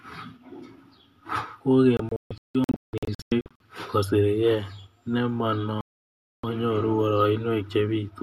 Kokemwochi kambunisyek kosirke, ne ma no komanyoru poroinwek che piitu